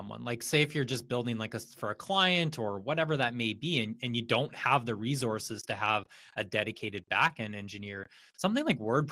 someone. Like, say, if you're just building like a, for a client or whatever that may be, and, and you don't have the resources to have a dedicated back end engineer, something like WordPress